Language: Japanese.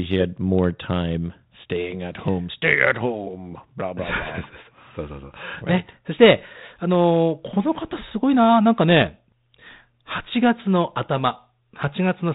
she had more time staying at home, stay at home, blah, blah, blah. そうそうそう。Right. ね。そして、あのー、この方すごいな。なんかね、8月の頭、8月の